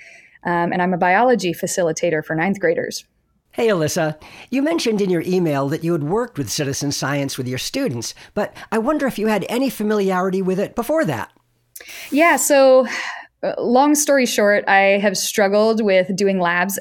um, and I'm a biology facilitator for ninth graders. Hey, Alyssa. You mentioned in your email that you had worked with citizen science with your students, but I wonder if you had any familiarity with it before that. Yeah, so uh, long story short, I have struggled with doing labs